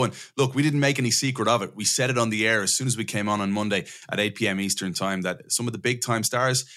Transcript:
And look, we didn't make any secret of it. We said it on the air as soon as we came on on Monday at 8 p.m. Eastern time that some of the big time stars